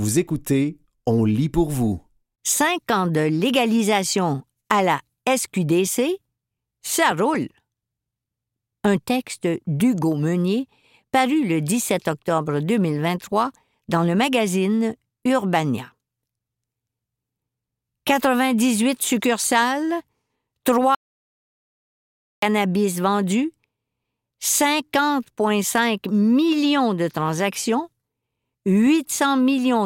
Vous écoutez, on lit pour vous. Cinq ans de légalisation à la SQDC, ça roule. Un texte d'Hugo Meunier paru le 17 octobre 2023 dans le magazine Urbania. 98 succursales, 350 cannabis vendues, 50,5 millions de transactions, 800 millions